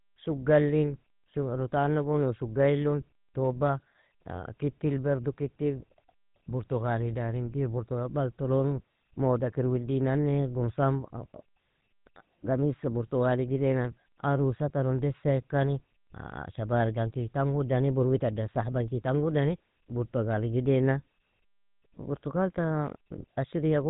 shuggalin, sugu rutana gon uu shuggailin, tuba, kitil bardu kiti burtugali dariin, dir burtuga baltolon mooda kir wildinane, قمصان قميص burtugaliga idainan arusata tron desa ikani, shabarganki tan gudani, burui tadan sahbanchi tanguani burtugalig idainan. Burtugal ta ashriya